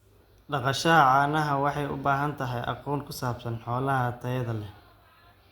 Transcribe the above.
Dhaqashada caanaha waxay u baahan tahay aqoon ku saabsan xoolaha tayada leh.